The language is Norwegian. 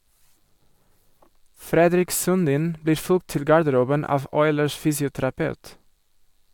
Fredrik Sundin blir fulgt til garderoben av Oilers' fysioterapeut.